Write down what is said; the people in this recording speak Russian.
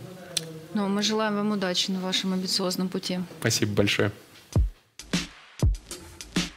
Ну, мы желаем вам удачи на вашем амбициозном пути. Спасибо большое.